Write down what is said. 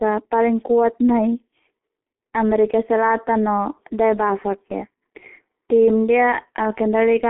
esa paling kuat nai Amerika Selatan no daebafok ia tim ndia dikendalikan